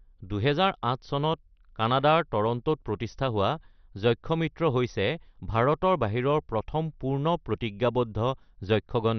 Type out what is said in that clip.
২০০৮ চনত কানাডাৰ টৰন্টোত প্ৰতিষ্ঠা হোৱা যক্ষমিত্ৰ হৈছে ভাৰতৰ বাহিৰৰ প্ৰথম পূৰ্ণ প্ৰতিজ্ঞাবদ্ধ যক্ষগন